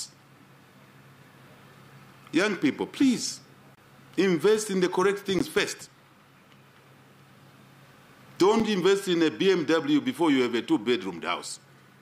Young people, please invest in the correct things first. Don't invest in a BMW before you have a two bedroomed house.